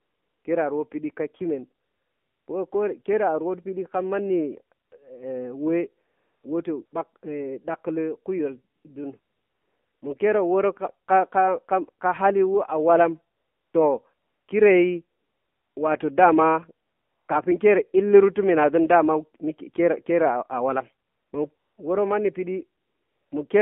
kerari wor phidi ka khimhe ar wo phidi ka manni wɛi ti ɗakkli wɛ khuyelsun makire worka ka-ka hali wo a walla toh kireyi watoh dama kafin kere litirutiminaȝun dama kire kir ear a walla toh worm anni phiɗi mi kire